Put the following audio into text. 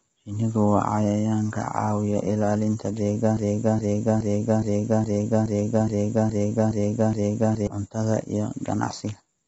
Shinnidu waa cayayaan ka caawiya ilaalinta deegaanka cuntada iyo ganacsiga.